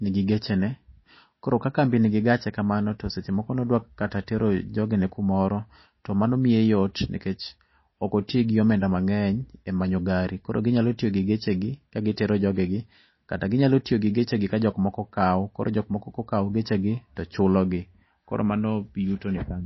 nigi gechene. Koro ka kambi nigi gache kamano to seche nodwa kata tero jogene kumoro to mano miye yot nikech ok otii gi omenda mang'eny e manyo gari. Koro ginyalo tiyo gi geche gi ka gitero jogegi, kata ginyalo tiyo gi geche gi ka jok moko kaw. Koro jok moko kokaw gechegi to chulogi, koro mano